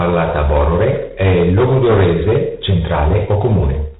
parlata a Borore è il logudorese centrale o comune.